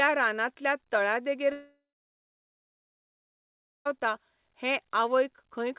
त्या रानांतल्या तळ्या देगेर रावता हें आवयक खंय